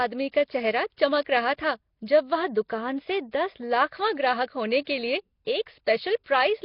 आदमी का चेहरा चमक रहा था जब वह दुकान से दस लाखवाँ ग्राहक होने के लिए एक स्पेशल प्राइज़